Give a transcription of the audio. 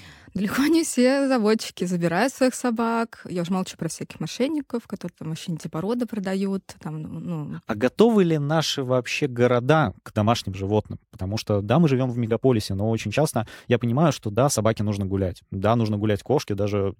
далеко не все заводчики забирают своих собак. Я уже молчу про всяких мошенников, которые там вообще не породы типа продают. Там, ну, ну... А готовы ли наши вообще города к домашним животным? потому что, да, мы живем в мегаполисе, но очень часто я понимаю, что, да, собаке нужно гулять, да, нужно гулять кошки, даже